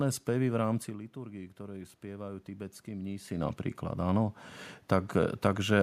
spevy v rámci liturgii, ktoré spievajú tibetskí mnísi napríklad. Áno. Tak, takže